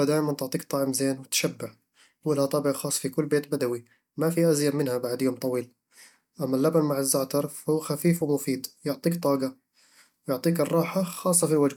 دايمًا تعطيك طعم زين وتشبع، ولها طابع خاص في كل بيت بدوي، ما في ازين منها بعد يوم طويل أما اللبن مع الزعتر، فهو خفيف ومفيد، ويعطيك طاقة، ويعطيك الراحة خاصة في الوجبات